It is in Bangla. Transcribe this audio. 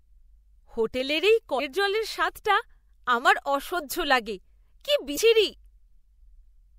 হোটেলের এই কলের জলের স্বাদটা আমার অসহ্য লাগে, কি বিচ্ছিরি।